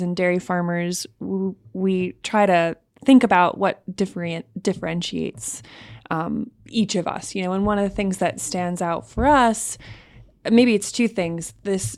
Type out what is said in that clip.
and dairy farmers, we try to think about what different differentiates um, each of us. You know, and one of the things that stands out for us, maybe it's two things: this